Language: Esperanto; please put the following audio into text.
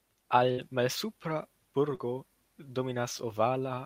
Al "Malsupra burgo" dominas ovala